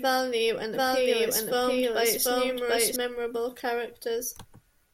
value and appeal is formed by its numerous memorable characters.